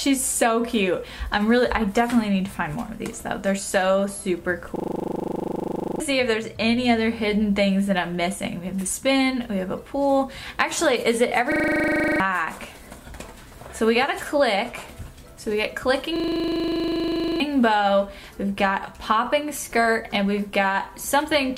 She's so cute. I'm really, I definitely need to find more of these though. They're so super cool. see if there's any other hidden things that I'm missing. We have the spin, we have a pool. Actually, is it everything back? So we got a click. So we got clicking spinning bow, we've got a popping skirt, and we've got something